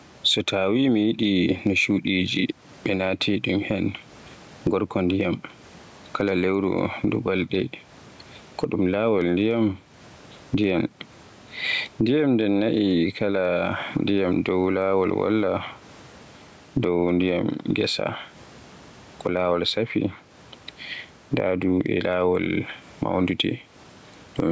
So tawii mi yiɗi no shuudiji, ɓe naati ɗum ɓeen. Gorko ndiyam, kala lewru nduu balɗe, ko ɗuum laawol ndiyam ndiyan. Ndiyam nden na'i, kala ndiyam dow laawol walla dow ndiyam ngesa. Ko laawol safi, daadu, e laawol mawnude ɗum